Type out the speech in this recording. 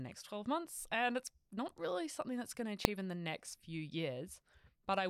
next 12 months. And it's not really something that's going to achieve in the next few years, but I